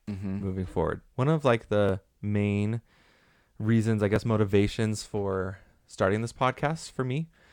mm-hmm. moving forward? One of like the main reasons, I guess motivations for starting this podcast for me